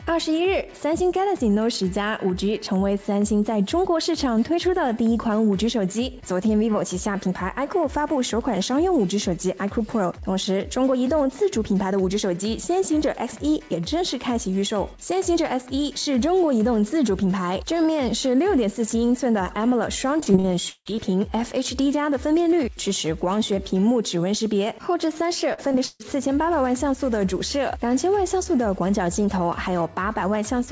二十一日，三星 Galaxy Note 十加五 G 成为三星在中国市场推出的第一款五 G 手机。昨天，vivo 旗下品牌 iQOO 发布首款商用五 G 手机 iQOO Pro，同时，中国移动自主品牌的五 G 手机先行者 X 一也正式开启预售。先行者 S 一是中国移动自主品牌，正面是六点四七英寸的 AMOLED 双曲面水滴屏，FHD 加的分辨率，支持光学屏幕指纹识别。别。后置三摄分别是四千八百万像素的主摄、两千万像素的广角镜头，还有八百万像